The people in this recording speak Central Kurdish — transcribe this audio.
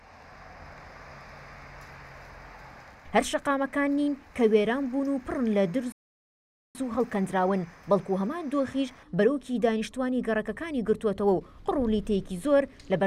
هەر شەقامەکان نین کە وێران بوون و پڕن لە درز و هەڵکەندراون بەڵکو هەمان دۆخیش بەرەوکی دانیشتوانی گەڕەکەەکانی گرتووەتەوە و قڕولی تێکی زۆر لە